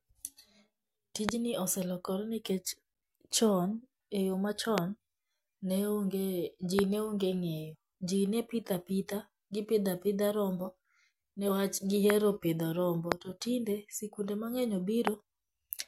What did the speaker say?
tijni oselokore nikech chon e yo machon ji ne ong'e ng'eyo ji ne pidha pidha gi pidha pidha rombo ni wach gihero pidho rombo to tinde sikunde mang'eny obiro,